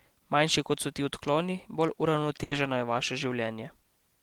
Manjši kot so ti odkloni, bolj uravnoteženo je vaše življenje.